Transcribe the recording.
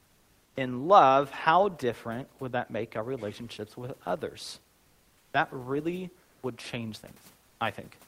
in love, how different would that make our relationships with others? That really would change things, I think.